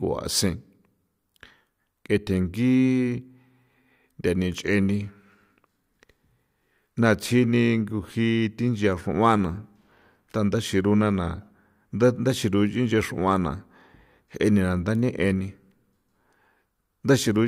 sen nk'e thengi nthe nich'eni na tsjini nguji thin nchia ruana tanda xiruna na ntha thaxiru inch'e ruana eni ntha ne nthaxiru